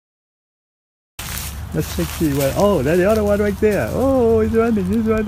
one. Let's check see what. Oh, there's the other one right there. Oh, he's running, he's running,